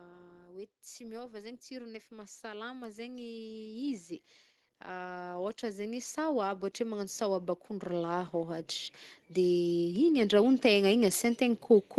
an hoe tsy miôva zegny tsirony nef mahasalama zegny- izy e, ôhatra zegny sahoaba, ôtre magnano sahoaba akondro lahy ôhatr. De igny andrahon tegna igny asiantegny côcô